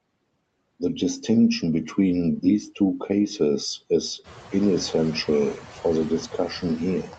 The distinction between these two cases is inessential for the discussion here.